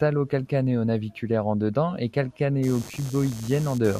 talo-calcanéo-naviculaire en dedans et calcanéo-cuboïdienne en dehors.